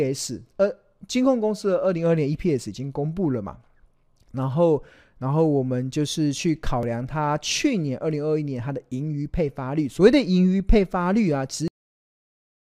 EPS，呃，金控公司的二零二二年 EPS 已经公布了嘛，然后然后我们就是去考量它去年二零二一年它的盈余配发率。所谓的盈余配发率啊，其实